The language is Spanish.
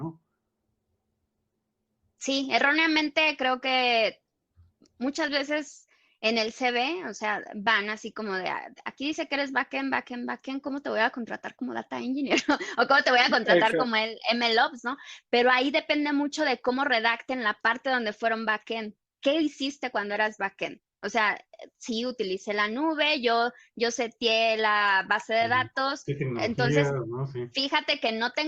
no. Sí, erróneamente creo que muchas veces en el CV, o sea, van así como de, ah, aquí dice que eres backend, backend, backend, ¿cómo te voy a contratar como data engineer? o cómo te voy a contratar como el MLOps, ¿no? Pero ahí depende mucho de cómo redacten la parte donde fueron backend. ¿Qué hiciste cuando eras backend? O sea, sí utilicé la nube, yo, yo seteé la base de datos. Entonces, fíjate que no tengo